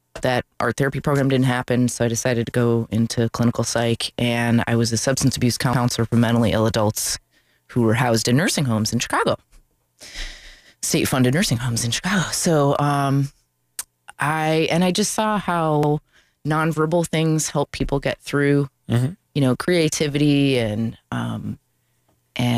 that art therapy program didn't happen. So I decided to go into clinical psych, and I was a substance abuse counselor for mentally ill adults who were housed in nursing homes in Chicago, state funded nursing homes in Chicago. So um, I, and I just saw how nonverbal things help people get through, mm-hmm. you know, creativity and, um, and